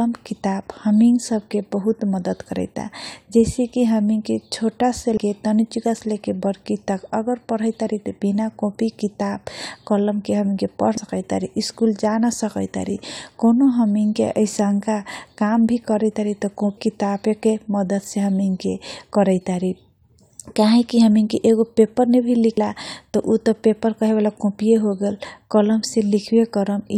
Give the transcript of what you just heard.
किताब हामी के सबके बहुत मद्दत करैता जैसी कि हमिङ के छोटा से लेके बड्की तक पढाइदारी बिना कोपी किताब कलम के बिना पर नासकैत बारी कौनो हामी के ऐसनका कामधे त बारी बिना कपी किताब के मद्दत से काहेकी हामी के परेला भि लिखेला उ त पेपर कहेवाला बा कोपी होगेल कलम से लिखै करम